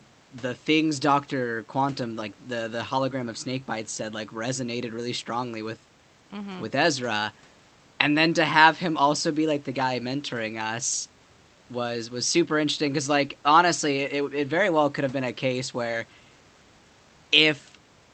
the things Doctor Quantum like the the hologram of Snakebite said like resonated really strongly with mm-hmm. with Ezra, and then to have him also be like the guy mentoring us was was super interesting because like honestly it, it very well could have been a case where if